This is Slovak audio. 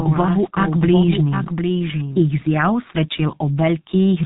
láskou k Bohu a k blížnym – ich zjav svedčil o veľkých